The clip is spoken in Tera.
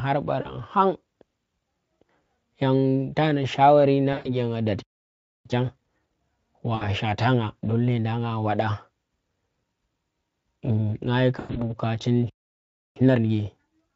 har barang hang yan tana shawari nang ndike nga datkyan wa shwata nga don lendan nga wada nga yika bu buka chin llumar ndike